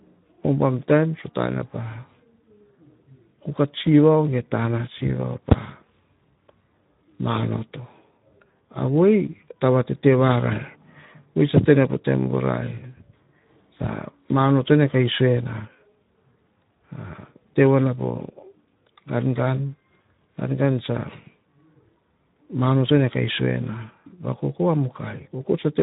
Kuka tsivao ge, touna tsivao pa manoto. Avoi a taba va tete varai voi tsa ta ene po taim vorai, tsa manoto ene ka iso ena. Pa kokou va mukai, tsa te